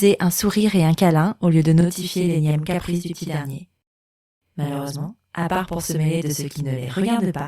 un sourire et un câlin au lieu de notifier l'énième caprice du petit dernier. Malheureusement, à part pour se mêler de ceux qui ne les regardent pas,